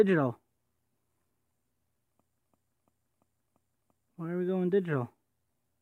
digital. Why are we going digital?